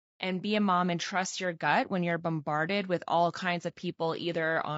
and be a mom and trust your gut when you're bombarded with all kinds of people, either on